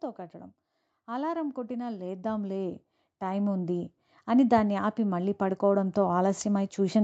కట్టడం అలారం కొట్టినా లేద్దాంలే టైం ఉంది అని దాన్ని ఆపి మళ్ళీ పడుకోవడంతో ఆలస్యమై ట్యూషన్ మిస్